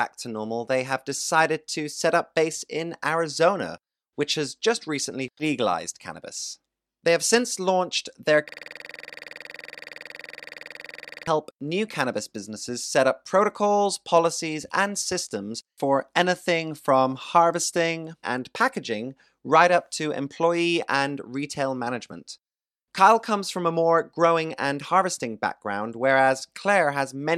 back to normal, they have decided to set up base in Arizona, which has just recently legalized cannabis. They have since launched their help new cannabis businesses set up protocols, policies, and systems for anything from harvesting and packaging right up to employee and retail management. Kyle comes from a more growing and harvesting background, whereas Claire has many